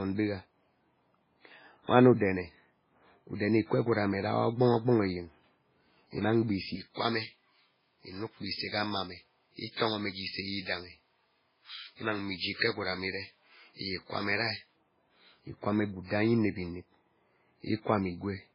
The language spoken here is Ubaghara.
inon gbega. Wen idene udene ikwaa egwood rai ogbonho ogbonho eyen immang agba i see ikwame inuk kpaa isee gee amane itoohome gee isee yidaihi immang me igee ike egwood raine ire igee ike kwame rai ikwa gwood rainy inep inep ikwame igwee